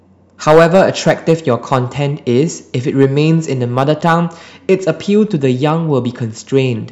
however attractive your content is if it remains in the Mother Tongue its appeal to the young will be constrained